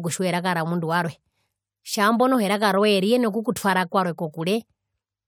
okutjiwa eraka romundu warwe tjambo noho eraka roye riyenena okukutwara kware kokure